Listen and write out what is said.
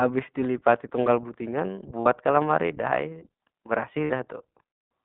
Abis dilipati tunggal butingan buat ka lamari, dah ai. Berasih dah tu.